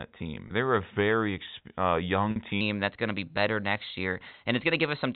that team. They're a very uh, young team that's going to be better next year, and it's going to give us some